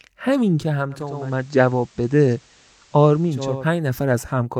همین که همتا اومد جواب بده آرمین چهار پنج نفر از همکارش